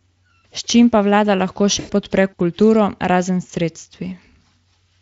S čim pa vlada lahko podpre kulturo, razen sredstvi?